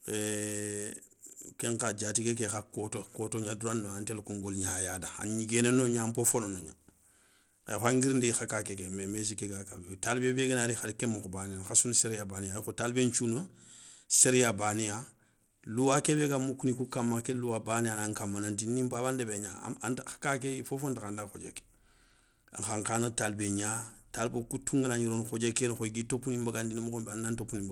kenkha diatigué kékha koto, koto gna doura néy antélé kou ngligna ayada a gniguéné nogna an pofona nogna. Ayakho an guirindi kha kaké ké mais moyssi kéga kenŋa, talibé bé gana ri khadi ké mokho bané khassouna sériya bané ya. Ayakho talibé nthiouna sériya banéya louwa kébé ga moukouni kou kama, ké louwa bané yana nkamma nanti ni npanba ndébé gna, anta ka ké fofo ntakhanda khodié ké. A kha ankhana talibé gna, talibo koutou nganagni rono khodié ké nokho i gui topouni nbagandini mokhon bé ana ntopouni